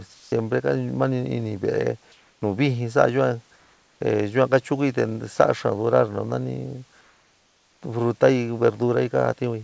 siempre mani tinive, no vijin yua, yua kachukui tee sa´a xaa durar no nani frutal verdura kajatiuii.